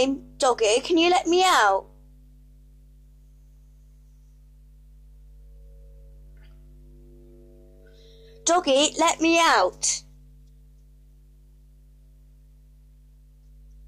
me, doggy, can you let me out? Doggy, let me out.